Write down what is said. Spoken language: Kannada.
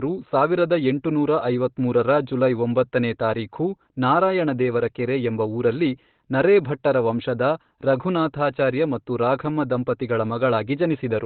ಸಾವಿರದ ಎಂಟುನೂರ ಐವತ್ಮೂರರ ಜುಲೈ ಒಂಬತ್ತನೇ ತಾರೀಖು ನಾರಾಯಣ ದೇವರ ಕೆರೆ ಎಂಬ ಊರಲ್ಲಿ, ನರೇಭಟ್ಟರ ವಂಶದ, ರಘುನಾಥಾಚಾರ್ಯ ಮತ್ತು ರಾಘಮ್ಮ ದಂಪತಿಗಳ ಮಗಳಾಗಿ ಜನಿಸಿದರು.